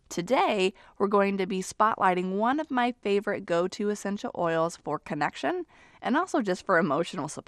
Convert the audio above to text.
Today, we're going to be spotlighting one of my favorite go to essential oils for connection and also just for emotional